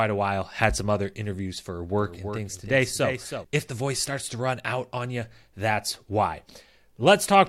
a while, had some other interviews for work and things today. So, if the voice starts to run out on you, that's why. Let's talk